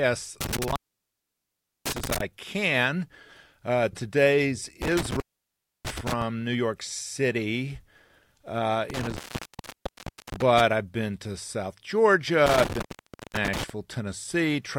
I can. Uh, today's from New York City uh, but I've been to South Georgia, Tennessee,